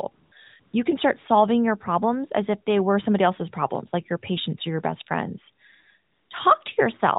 You can start solving your problems as if they were somebody else's problems, like your patients or your best friends talk to yourself